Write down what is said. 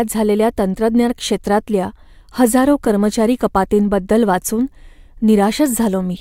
झालेल्या तंत्रज्ञान क्षेत्रातल्या हजारो कर्मचारी कपातींबद्दल वाचून निराशच झालो मी.